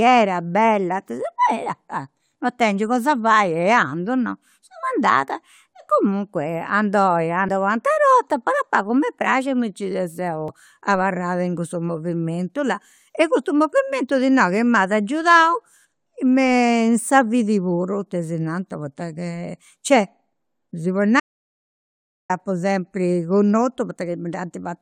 preghiera bella, tesinanta. Eh là, non tengiu cos'e fai e andu, no. E seu andada, e comunque andu oi, andu u' atera 'orta, a pagu a pagu m'est praxiu e mi nci seu abarrada in cussu movimentu, là. E custu movimetu ti nau ca m'at agiudau me in sa vida puru, tesinanta. Poita che, si podit nai dd'apu sempri connotu, poita ca mi dd'ant fatu